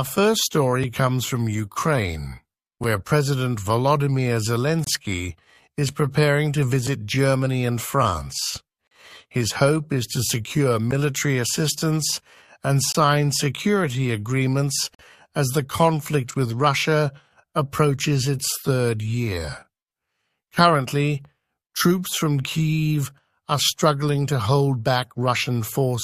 first story comes from Ukraine, where President Volodymyr Zelensky is preparing to visit Germany and France. His hope is to secure military assistance and sign security agreements as the conflict with Russia approaches its third year. Currently, troops from Kiev are struggling to hold back Russian forces